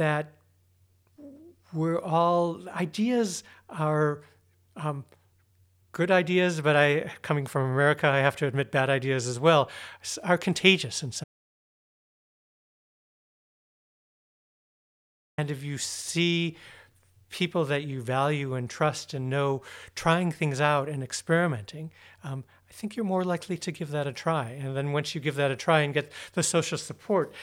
that we're all ideas are. Um, good ideas, but I, coming from America, I have to admit bad ideas as well, are contagious in some And if you see people that you value and trust and know trying things out and experimenting, um, I think you're more likely to give that a try. And then once you give that a try and get the social support